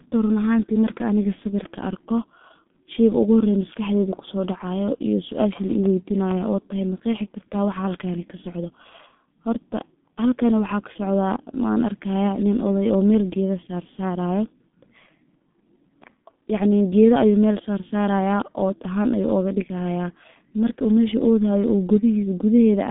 Horta run ahanti marki aniga sawirka arko, shey ugu hore maskaxdeyda kuysodacayo ama suasha li weydinayo oo tahay maqexi kartah waxaa halkan kasocdaah . Horta, halkani waxaa kasocdaah on arkayaa nin odey oo mel geda sar sarayo, yacni gedha ayuu mel sar sarayah od ahaan ayuu ogadigaya, marki uu meshi uu odayo gudahedha